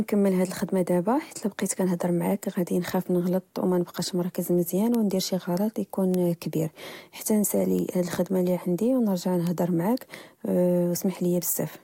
نكمل هاد الخدمة دبا، حيت لا بقيت كنهضر معاك غادي نخاف نغلط، وما نبقاش مركز مزيان وندير شي غلط يكون كبير حتى نسالي ها الخدمة إللي عندي ونرجع نهدر معاك اسمح ليا بزاف